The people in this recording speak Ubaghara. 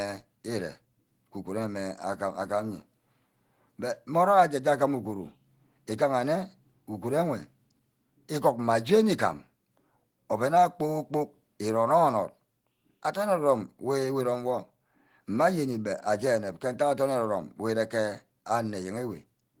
ire ke uguru wor agam iye. mmerock ho ajaj-e aguma uguru. igaha nne. uguru enwe ugug mma j́eni îgam oven ayo kpor-kpork ere ornod-nod adorn erer-rome wi erome wor mme ayeni igbe aje eneb ke-ntagha adorn eror-rome uwe irek-ke anor enye ewe.